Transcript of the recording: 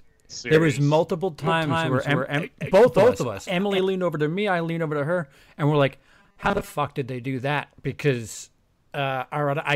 Serious. there was multiple times where em- both of us, Emily leaned over to me, I leaned over to her, and we're like, "How the fuck did they do that?" Because uh, I